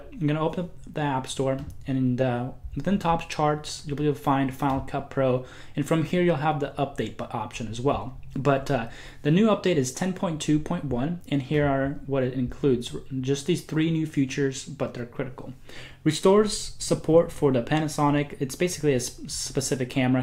I'm gonna open up the App Store and uh, within top charts, you'll be able to find Final Cut Pro. And from here, you'll have the update option as well. But uh, the new update is 10.2.1, and here are what it includes. Just these three new features, but they're critical. Restores support for the Panasonic, it's basically a specific camera